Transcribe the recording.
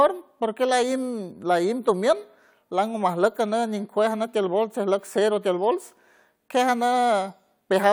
porque laim laim tomiend langu majleck kenej ñinkuej anek tiel bols ajleck cero tiel bols kej ane pijar